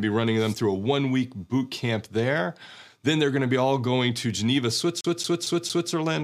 be running them through a one week boot camp there. Then they're going to be all going to Geneva, Switzerland,